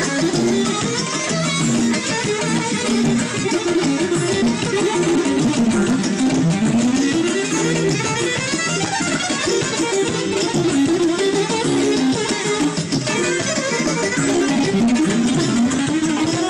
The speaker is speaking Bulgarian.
Thank you.